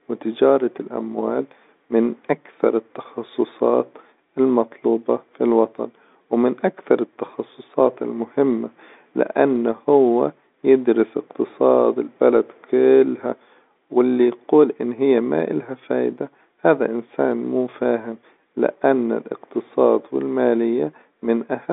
وتجارة الأموال من أكثر التخصصات المطلوبة في الوطن، ومن أكثر التخصصات المهمة لأن هو يدرس اقتصاد البلد كلها وإللي يقول إن هي ما لها فايدة هذا إنسان مو فاهم لأن الاقتصاد والمالية من أهم